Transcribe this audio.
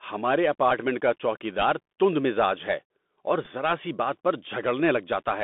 ہمارے اپارٹمنٹ کا چوکیدار تند مزاج ہے اور ذرا سی بات پر جھگڑنے لگ جاتا ہے